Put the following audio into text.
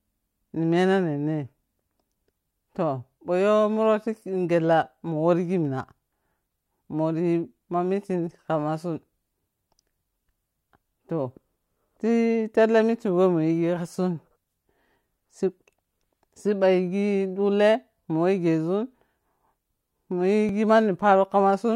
ni mena nenei toh bho you maro ti ghela nowurgi mina ma worgi ma mitin kasun sungtoh ti talha makin wo ma yigi ka su sib siba yigi dagle mu wese zun muyi gi mani paro ka sun